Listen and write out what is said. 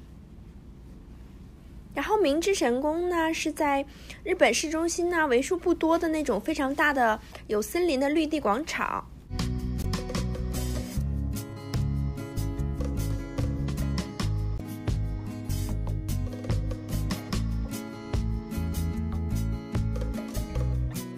然后明治神宫呢是在日本市中心呢为数不多的那种非常大的有森林的绿地广场。